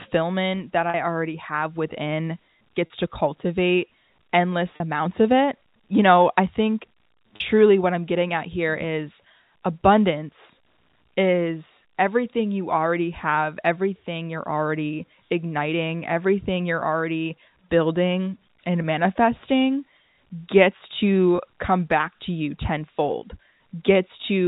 fulfillment that I already have within gets to cultivate endless amounts of it. You know, I think truly what I'm getting at here is abundance is everything you already have, everything you're already igniting, everything you're already building and manifesting gets to come back to you tenfold gets to